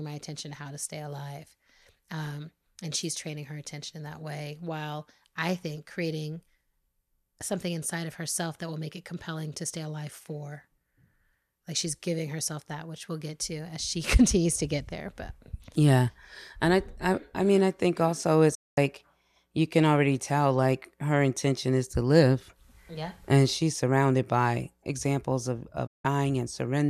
my attention to how to stay alive um, and she's training her attention in that way while i think creating something inside of herself that will make it compelling to stay alive for. Like she's giving herself that, which we'll get to as she continues to get there. But yeah, and I, I, I mean, I think also it's like you can already tell like her intention is to live. Yeah. And she's surrounded by examples of, of dying and surrender.